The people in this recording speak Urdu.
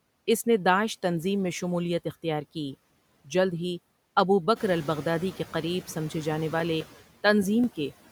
اس نے داعش تنظیم میں شمولیت اختیار کی جلد ہی ابو بکر البغدادی کے قریب سمجھے جانے والے تنظیم کے